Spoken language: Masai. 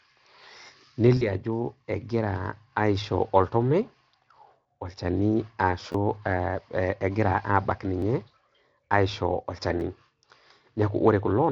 Nelio ajo egira aisho oltome olchani ashuu egira aabak ninye aisho olchani. Neaku ore kulo